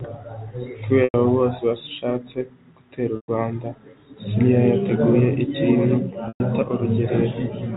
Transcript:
Kubera abo bose bashatse gutera Rwanda, Cyilima yateguye ikintu bita urugerero.